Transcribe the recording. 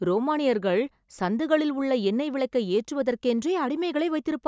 ரோமானியர்கள் சந்துகளில் உள்ள எண்ணெய் விளக்கை ஏற்றுவதற்கென்றே அடிமைகளை வைத்திருப்பார்களாம்.